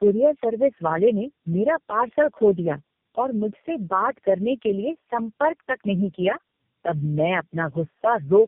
courier service वाले ने मेरा पार्सल खो दिया और मुझसे बात करने के लिए संपर्क तक नहीं किया तब मैं अपना गुस्सा रोक